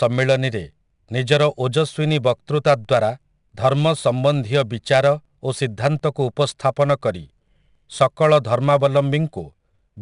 ସମ୍ମିଳନୀରେ ନିଜର ଓଜସ୍ୱିନୀ ବକ୍ତୃତା ଦ୍ୱାରା ଧର୍ମ ସମ୍ବନ୍ଧୀୟ ବିଚାର ଓ ସିଦ୍ଧାନ୍ତକୁ ଉପସ୍ଥାପନ କରି ସକଳ ଧର୍ମାବଲମ୍ବୀଙ୍କୁ